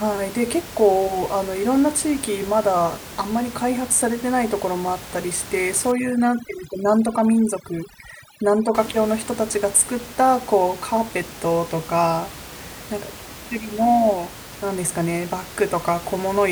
はい。で、結構、あの、いろんな地域、まだ、あんまり開発されてないところもあったりして、そういう、なんていうんですか、なんとか民族、なんとか教の人たちが作った、こう、カーペットとか、なんか、手作りの、なんですかね、バッグとか小物入